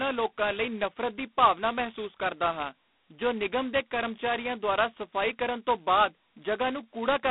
ਲੋਕਾਂ ਲਈ ਨਫ਼ਰਤ ਦੀ ਭਾਵਨਾ ਮਹਿਸੂਸ ਕਰਦਾ ਹਾਂ ਜੋ ਨਿਗਮ ਦੇ ਕਰਮਚਾਰੀਆਂ ਦੁਆਰਾ ਸਫ਼ਾਈ ਕਰਨ ਤੋਂ ਬਾਅਦ ਜਗ੍ਹਾ ਨੂੰ ਕੂੜਾ ਕਰ